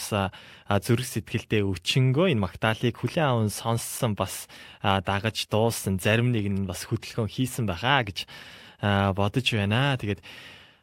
зүрх сэтгэлдээ өчнгөө энэ Магдалыг хүлэн аван сонссон бас дагаж дуусан зарим нэг нь бас хөдөлгөөн хийсэн байгаа гэж бодож байна. Тэгээд